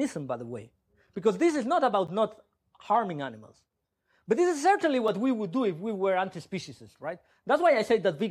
veganism, by the way, because this is not about not harming animals. But this is certainly what we would do if we were anti-speciesist, right? That's why I say that